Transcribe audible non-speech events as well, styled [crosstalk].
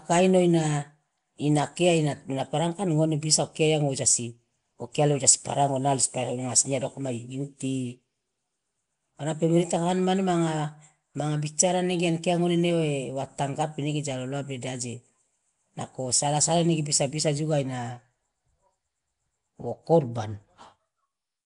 jakaino ina ina kiya ina parang kan ngone bisa okia yang wo jasi okiali yang wo jasi parang [noise] onali supaya manga singia [noise] dokama iuti [noise] ona pemerinta kan mane manga manga bicara nege an kia ngone ne wa tanggapi nege ja loloa be de aje nako wo sala sala bisa bisa juga ina [noise] [hesitation] wo korban.